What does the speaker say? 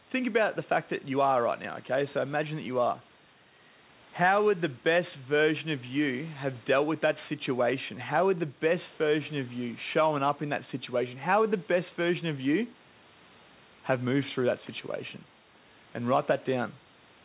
think about the fact that you are right now, okay? So imagine that you are. How would the best version of you have dealt with that situation? How would the best version of you showing up in that situation? How would the best version of you have moved through that situation? And write that down